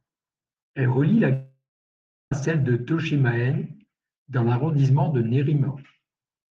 Elle relie la celle de Toshimaen dans l'arrondissement de Nerima.